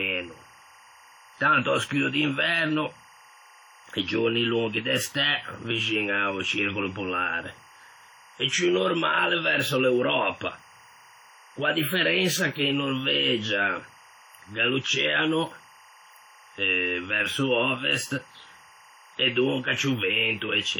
meno, tanto scuo d'inverno e giorni longhi de stæ, vixin a-o circolo polare, e ciù normale verso l'Euröpa, con a differensa che in Norvegia gh'é l'oceano e verso ovest, e donca ciù vento